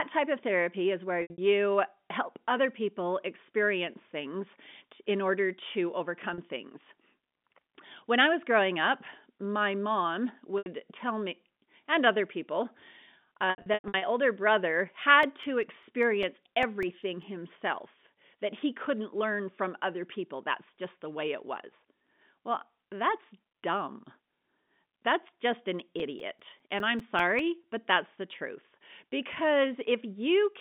type of therapy is where you help other people experience things in order to overcome things. When I was growing up, my mom would tell me, and other people, uh, that my older brother had to experience everything himself, that he couldn't learn from other people. That's just the way it was. Well, that's dumb. That's just an idiot. And I'm sorry, but that's the truth. Because if you